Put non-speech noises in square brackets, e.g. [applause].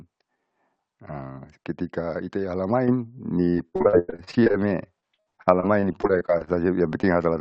[hesitation] ketika ite halamai nipulaya siane'e. Halamai nupulaika'a sajeu yang penting ada rasa